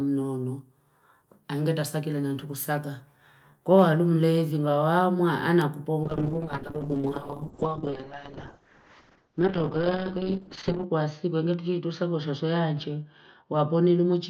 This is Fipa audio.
mnono. Ange tasakile nantukusaka. Kwa walu mlevi mba wawamwa anakuponga mkunga antakukumwao kwa kuyalala. Matogeyake siku kwasiku. Siku kwalika muzari, Siku kwalika mini pinikulisha. Siku kwazidi, Siku kulisha. Siku